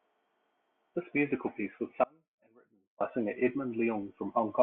This musical piece was by singer Edmond Leung from Hong